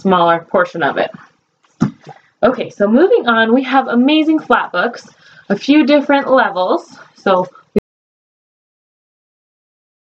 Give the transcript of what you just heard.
smaller portion of it. Okay, so moving on, we have amazing flap books, a few different levels. So We've